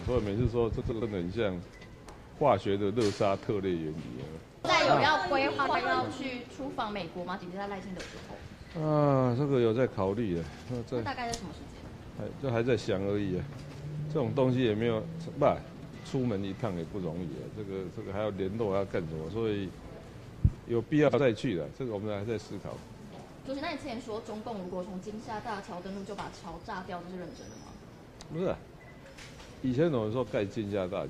所以每次说这个真的很像化学的勒沙特列原理啊。在有要规划要去出访美国吗？姐姐在赖清德之候。啊，这个有在考虑耶，那在大概在什么时间？还就还在想而已啊，这种东西也没有不，出门一趟也不容易啊，这个这个还要联络，还要干什么？所以。有必要再去的，这个我们还在思考。主席，那你之前说中共如果从金沙大桥登陆，就把桥炸掉，这是认真的吗？不是，以前有人说盖金沙大